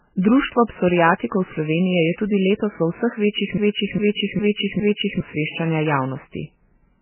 Društvo psoriatikov Slovenije je tudi letos v vseh večjih osveščanja javnosti.